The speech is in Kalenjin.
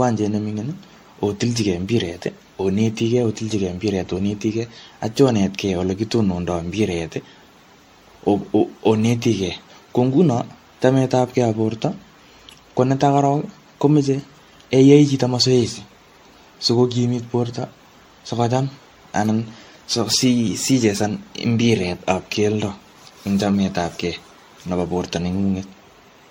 uwanjet nemingin, otilchikei mbiret, onetigey, otilchikei mbiret onetigey. Atya onetgei ole kitonondoi mbiret, oetigei. Ko nguno, chametapgey ap borto, ko netai korok, komeche yo iyae chito mazoezi, sikokimit borto sikocham. Anan si-sichesan mbiret ap keldo eng chametapke nebo borto neng'ung'et